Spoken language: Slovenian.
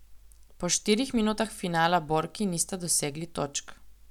Po štirih minutah finala borki nista dosegli točk.